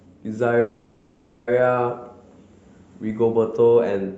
Izayah Rigoberto and